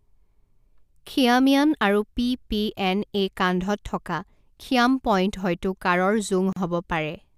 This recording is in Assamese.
খিয়ামিয়ান আৰু পি পি এন এ কান্ধত থকা খিয়াম পইণ্ট হয়তো কাঁড়ৰ জোং হ'ব পাৰে।